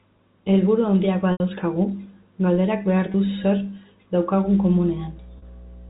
Helburu handiak badauzkagu, galderak behar du zer daukagun komunean.